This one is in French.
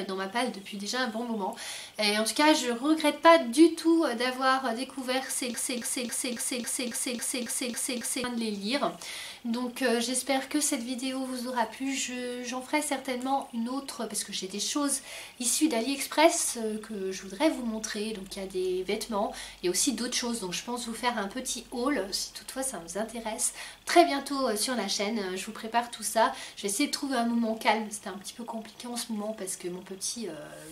dans ma palle depuis déjà un bon moment. Et en tout cas, je regrette pas du tout d'avoir découvert ces de les lire. Donc euh, j'espère que cette vidéo vous aura plu. J'en ferai certainement une autre parce que j'ai des choses issues d'AliExpress euh, que je voudrais vous montrer. Donc il y a des vêtements, il y a aussi d'autres choses. Donc je pense vous faire un petit haul si toutefois ça vous intéresse. Très bientôt euh, sur la chaîne, je vous prépare tout ça. Je vais de trouver un moment calme. C'était un petit peu compliqué en ce moment parce que mon petit,